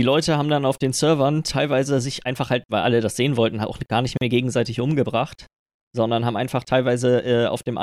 Leute haben dann auf den Servern teilweise sich einfach halt, weil alle das sehen wollten, auch gar nicht mehr gegenseitig umgebracht, sondern haben einfach teilweise äh, auf dem